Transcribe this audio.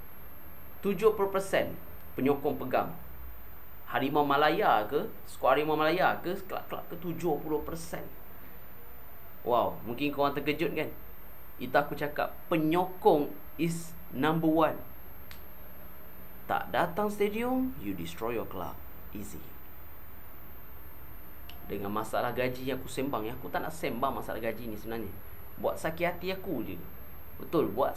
7% penyokong pegang Harimau Malaya ke Skor Harimau Malaya ke Kelab-kelab ke 70% Wow Mungkin korang terkejut kan Itu aku cakap Penyokong is number one Tak datang stadium You destroy your club Easy Dengan masalah gaji yang aku sembang ya, Aku tak nak sembang masalah gaji ni sebenarnya Buat sakit hati aku je Betul Buat